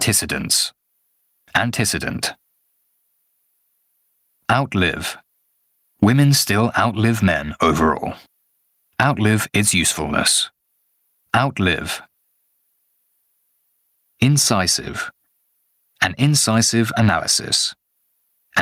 antecedents. Antecedent. Outlive. Women still outlive men overall. Outlive its usefulness. Outlive. Incisive. An incisive analysis.